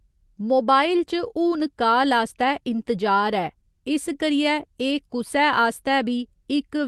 mobile च हून काल आस्तै इंतजार ऐ, इस करियै एह्‌‌ कुसै आस्तै बी इक